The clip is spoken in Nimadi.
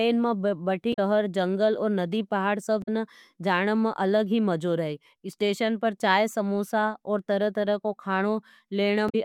ट्रेन में बठी शहर, जंगल और नदी, पहाड सफ कण जानम में अलग ही मजो रहे।